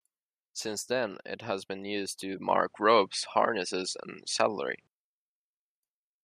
Since then, it has been used to make ropes, harnesses and saddlery.